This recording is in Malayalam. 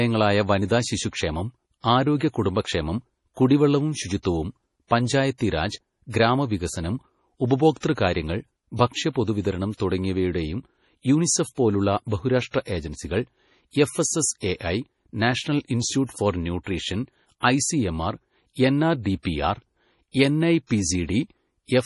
മന്ത്രാലയങ്ങളായ വനിതാ ശിശു ക്ഷേമം, ആരോഗ്യ കുടുംബ ക്ഷേമം, കുടിവെള്ളവും ശുചിത്വവും, പഞ്ചായത്തിരാജ്, ഗ്രാമവികസനം, ഉപഭോക്തൃ കാര്യങ്ങൾ, ഭക്ഷ്യ പൊതുവിതരണം തുടങ്ങിയവയുടെയും യുണിസെഫ് പോലുള്ള ബഹുരാഷ്ട്ര ഏജൻസികൾ, FSSAI, national institute for nutrition, ICMR, NRDPR, NIPCD,